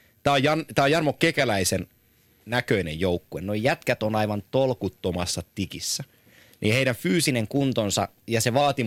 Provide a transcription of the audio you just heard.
Tämä on, Jan, tämä on Jarmo Kekäläisen näköinen joukkue. Noi jätkät on aivan tolkuttomassa tikissä. Niin heidän fyysinen kuntonsa ja se vaatimustaso